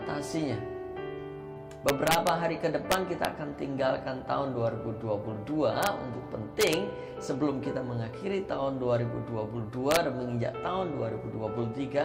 Beberapa hari ke depan kita akan tinggalkan tahun 2022 untuk penting sebelum kita mengakhiri tahun 2022 dan menginjak tahun 2023